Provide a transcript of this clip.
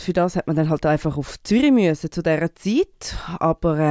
für das hat man dann halt einfach auf Zürich müssen zu dieser Zeit. Aber ähm,